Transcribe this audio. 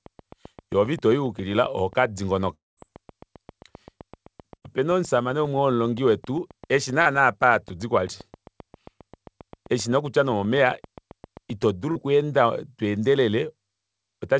ove itoyi wayukilila ohokadingonoka opena omushamane umwe womulongi wetu eshi naana apa hatudi kwali eshi nokutya nomomeva ito dulu okweendamo tweendelele